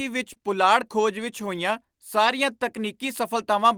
ਹੀ ਵਿੱਚ ਪੁਲਾੜ ਖੋਜ ਵਿੱਚ ਹੋਈਆਂ ਸਾਰੀਆਂ ਤਕਨੀਕੀ ਸਫਲਤਾਵਾਂ